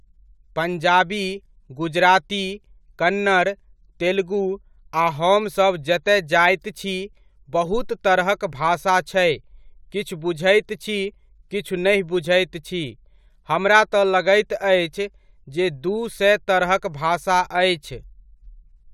पञ्जाबी, गुजराती, कन्नड़, तेलगु आ हमसभ जतय जाइत छी, बहुत तरहक भाषा छै किछु बुझैत छी किछु नहि बुझैत छी। हमरा तऽ लगैत अछि जे दू सए तरहक भाषा अछि।